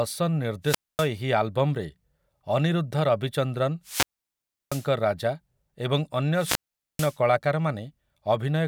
ହସନ୍ ନିର୍ଦ୍ଦେଶିତ ଏହି ଆଲବମରେ ଅନିରୁଦ୍ଧ ରବିଚନ୍ଦ୍ରନ୍, ଶଙ୍କର୍ ରାଜା ଏବଂ ଅନ୍ୟ କଳାକାରମାନେ ଅଭିନୟ